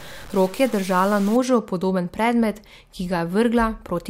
V roki je držala nožu podoben predmet, ki ga je vrgla proti